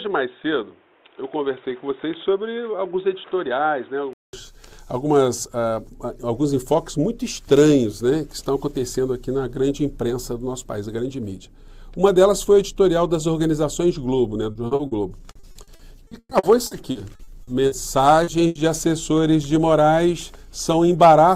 mais cedo eu conversei com vocês sobre alguns editoriais, né, algumas algumas, uh, alguns enfoques muito estranhos né, que estão acontecendo aqui na grande imprensa do nosso país, a grande mídia. Uma delas foi o editorial das organizações Globo, né, do jornal Globo, que cravou isso aqui. Mensagens de assessores de Moraes são embaraço